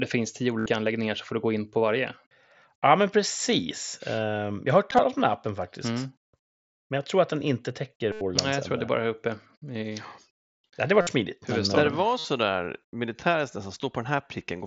det finns tio olika anläggningar så får du gå in på varje. Ja, men precis. Ehm, jag har hört talas om den här appen faktiskt. Mm. Men jag tror att den inte täcker vår landsända. Nej, jag tror att det bara är uppe i det hade varit smidigt. Men, när det var sådär, militäriskt, nästan, stå på den här pricken, gå